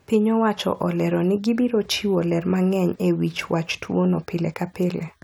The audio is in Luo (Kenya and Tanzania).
Piny owacho olero ni gibirochiwo ler mang`eny e wi wach tuono pile ka pile.